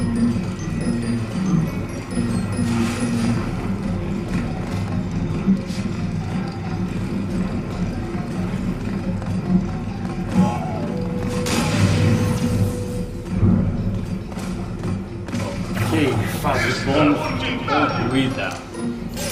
Que fase bônus? concluída.